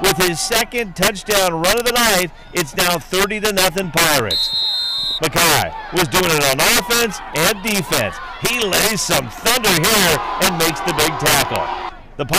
with his second touchdown run of the night. It's now 30 0 Pirates. Mackay was doing it on offense and defense. He lays some thunder here and makes the big tackle. The